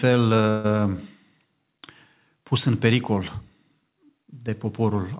fel uh, pus în pericol de poporul